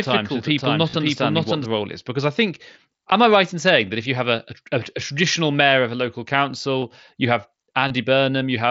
difficult at times with people not understanding what the role is? Because I think, am I right in saying that if you have a, a, a traditional mayor of a local council, you have Andy Burnham, you